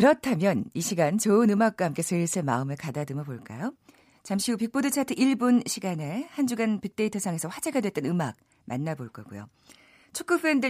그렇다면 이 시간 좋은 음악과 함께 슬슬 마음을 가다듬어 볼까요? 잠시 후 빅보드 차트 1분 시간에 한 주간 빅데이터상에서 화제가 됐던 음악 만나볼 거고요. 축구 팬들